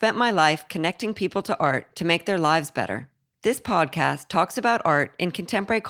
spent my life connecting people to art to make their lives better. This podcast talks about art in contemporary